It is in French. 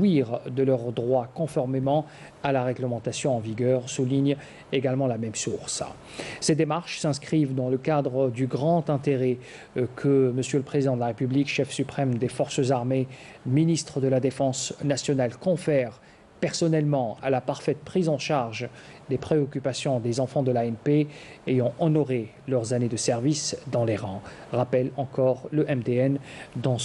jouir de leurs droits conformément à la réglementation en vigueur, souligne également la même source. Ces démarches s'inscrivent dans le cadre du grand intérêt euh, que M. le Président de la République, chef suprême des forces armées, ministre de la Défense nationale, confère personnellement à la parfaite prise en charge des préoccupations des enfants de l'ANP ayant honoré leurs années de service dans les rangs. Rappelle encore le MDN dans